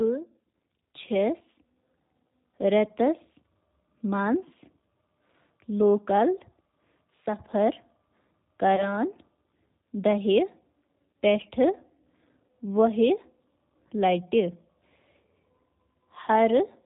بہٕ چھُس/چھَس أکِس رٮ۪تس منٛز واریٛاہ لَٹہِ پبلک ٹرانسپورٹ استعمال کران بہٕ چُھس کم از